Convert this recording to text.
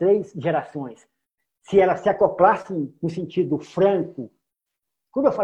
três gerações, se elas se acoplassem no sentido franco, quando eu falo